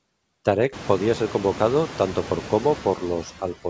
Tarek podía ser convocado tanto por como por los al